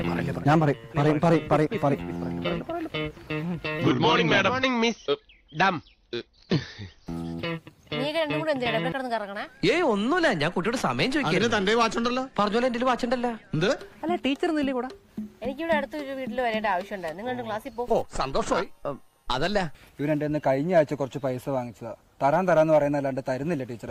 ഞാൻ പറയും പറയും പറയും പറയും പറയും good morning madam morning miss ഡം നീ കറങ്ങണേ ഒന്നുമില്ല ഞാൻ കുട്ടിയോട് സമയം ചോദിക്കുന്നു വാച്ച് ഉണ്ടല്ലോ വാച്ച് അല്ല ടീച്ചർ വീട്ടിൽ നിങ്ങൾ ക്ലാസ്സിൽ പോ സന്തോഷമായി അതല്ല ഇവൻ എന്റെ കഴിഞ്ഞ ആഴ്ച കുറച്ച് പൈസ വാങ്ങിച്ചതാ തരാൻ തരാന്ന് പറയുന്നല്ലാണ്ട് തരുന്നില്ല ടീച്ചർ